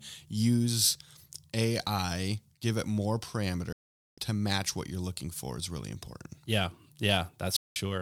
use AI, give it more parameters to match what you're looking for is really important. Yeah. Yeah. That's for sure.